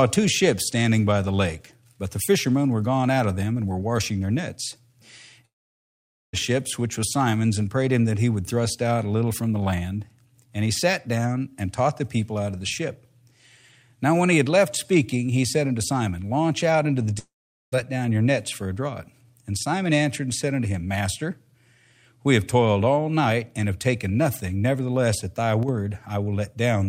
two ships standing by the lake. But the fishermen were gone out of them and were washing their nets. ships, which was Simon's, and prayed him that he would thrust out a little from the land. And he sat down and taught the people out of the ship. Now, when he had left speaking, he said unto Simon, Launch out into the let down your nets for a draught. And Simon answered and said unto him, Master, we have toiled all night and have taken nothing. Nevertheless, at thy word, I will let down